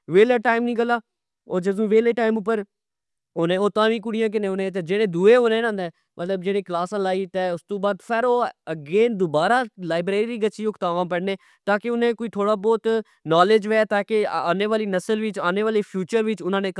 ویلے ٹئم نی اے گل آاو جدو ویلے ٹئم ہونے ادو وی کڑیاکنے ہونے جیڑے دؤے ہونے نا جیڑے کلاساں لائی تہ استو بعد او اگین دوبارا لائبریری گچھی او کتابا پڑھنے .تاکہ انے کوئی تھوڑا بہت نالج وہہ تاکہ آنے والی نسل وچ آنے والے فیوچر وچ انا نے